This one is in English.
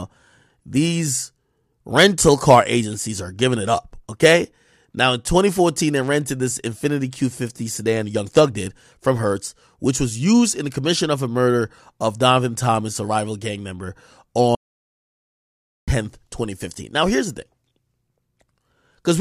These rental car agencies are giving it up. Okay. Now in 2014, they rented this Infiniti Q50 sedan Young Thug did from Hertz, which was used in the commission of a murder of Donovan Thomas, a rival gang member, on 10th, 2015. Now here's the thing. Because